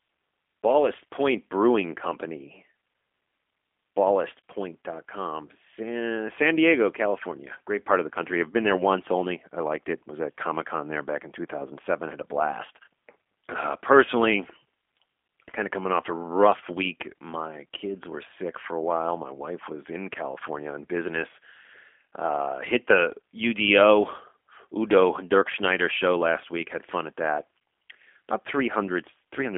Ballast Point Brewing Company, ballastpoint.com, San, San Diego, California. Great part of the country. I've been there once only. I liked it. Was at Comic Con there back in 2007. Had a blast. Uh, personally, kind of coming off a rough week. My kids were sick for a while. My wife was in California on business. Uh, hit the UDO Udo and Dirkschneider show last week. Had fun at that. About 300, 350